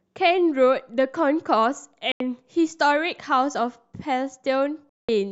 Kent Road The Concourse and Historic House of Plains